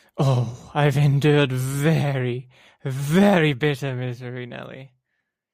Oh, I’ve endured very, very bitter misery, Nelly!